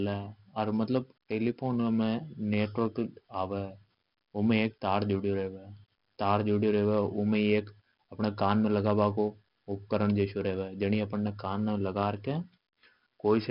टेलीफोन मे नेटवर्क आवे। उमे एक तार जुड़े रेवे जिमे कान मे लगाबा को एक उपकरण जस्या रेवे।